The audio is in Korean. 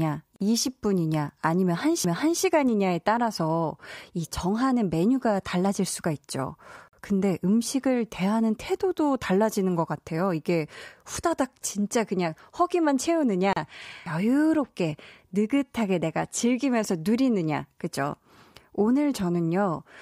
20분이냐, 아니면 1시간이냐에 따라서 이 정하는 메뉴가 달라질 수가 있죠. 근데 음식을 대하는 태도도 달라지는 것 같아요. 이게 후다닥 진짜 그냥 허기만 채우느냐, 여유롭게 느긋하게 내가 즐기면서 누리느냐, 그죠? 오늘 저는요,